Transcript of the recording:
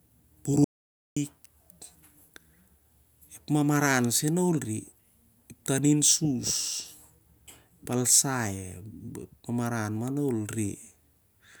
burun liklik, ep mamaran sen na ol reh, ep tanin sus, ep palsai, ep mamaran mah na ol reh.